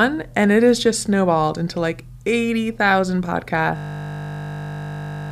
one and it has just snowballed into like 80,000 podcasts. of